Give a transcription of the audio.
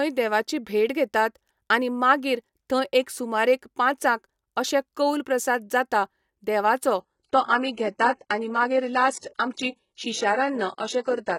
देवाची भेट घेतात आनी मागीर थंय एक सुमारेक पांचाक अशें कौल प्रसाद जाता देवाचो तो आमी घेतात आनी मागीर लास्ट आमची शिशारान्न अशें करतात